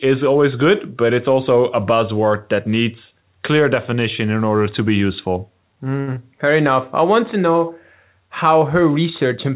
is always good, but it's also a buzzword that needs clear definition in order to be useful. Mm, fair enough. I want to know how her research